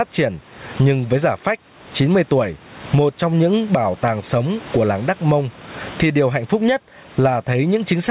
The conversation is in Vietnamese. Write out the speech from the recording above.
triển, nhưng với giả phách 90 tuổi, một trong những bảo tàng sống của làng Đắc Mông, thì điều hạnh phúc nhất là thấy những chính